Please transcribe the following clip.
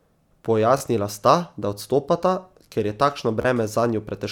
Pojasnila sta, da odstopata, ker je takšno breme zanju